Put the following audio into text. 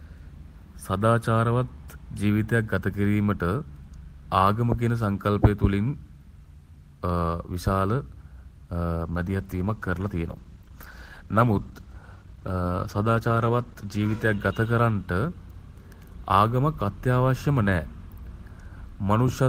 සදාචාරවත් ජීවිතයක් ගත කිරීමට ආගම කියන සංකල්පය තුලින් විසාල මැදිහත්වීමක් කරලා තියෙනවා. නමුත් සදාචාරවත් ජීවිතයක් ගත කරන්ට ආගමක් අත්‍යාවශ්‍යම නෑ. මනුෂ්‍යත්වයේ